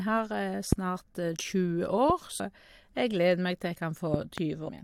har snart tjue år, så jeg gleder meg til jeg kan få tjueårspremien.